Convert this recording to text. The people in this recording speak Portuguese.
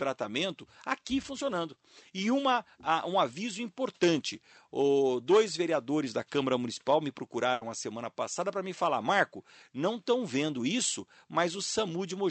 tratamento aqui funcionando. E uma, um aviso importante: o, dois vereadores da Câmara Municipal me procuraram a semana passada para me falar, Marco, não estão vendo isso, mas o SAMU de Mogi